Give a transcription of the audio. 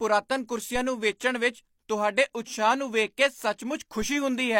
ਪੁਰਾਤਨ ਕੁਰਸੀਆਂ ਨੂੰ ਵੇਚਣ ਵਿੱਚ ਤੁਹਾਡੇ ਉਤਸ਼ਾਹ ਨੂੰ ਵੇਖ ਕੇ ਸੱਚਮੁੱਚ ਖੁਸ਼ੀ ਹੁੰਦੀ